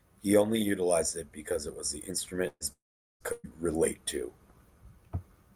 He only utilized it because it was the instrument his could "relate to".